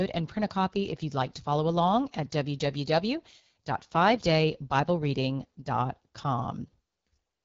and print a copy if you'd like to follow along at www.fivedaybiblereading.com.